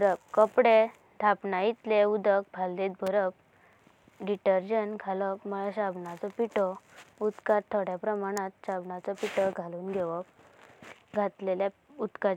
बराप कापडे धापन इतले उदक बलधेत बराप। डेटर्जेंट घालाप म्हालय साबणाचो पिटो उदकांत थोड़या प्रमाणात साबणाचो पिटो घालूना घेवाप। घाटलेलेया उदकाचेया